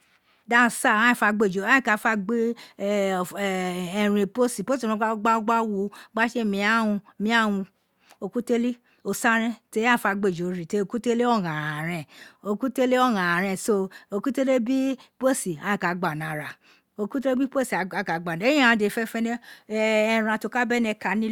iposi ma wino gba wino gba opu gba tse ekutele o sa re̱n ten aghan ee fe gbeje ri ten ekutele ogharan ren ekutele ado ee ka gba ni ara ekutele bin posi aghan ee ka gba ni ara igha dede fenefene eran to ka beru kani